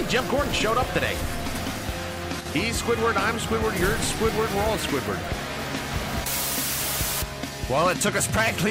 Jeff Gordon showed up today? He's Squidward, I'm Squidward, you're Squidward, we're all Squidward. Well, it took us practically